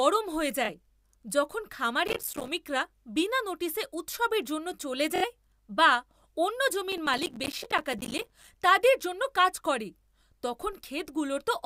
গরম হয়ে যায়, যখন খামারের শ্রমিকরা বিনা নোটিশে উৎসবের জন্য চলে যায় বা অন্য জমির মালিক বেশি টাকা দিলে তাদের জন্য কাজ করে, তখন ক্ষেতগুলোর তো